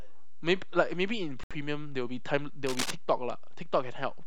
mayb~ like maybe in premium there'll be time there will be tik-tok lah tik-tok can help